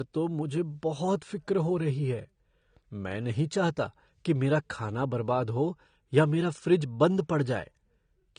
तो मझे बहुत फ़िक्र हो रही है, मैं नहीं चाहता कि मेरा खाना बर्बाद हो या मेरा फ़्रिज बंद पढ़ जाए,